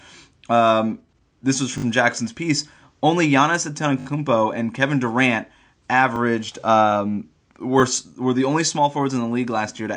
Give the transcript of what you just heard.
Um, this was from Jackson's piece. Only Giannis Antetokounmpo and Kevin Durant averaged um, were were the only small forwards in the league last year to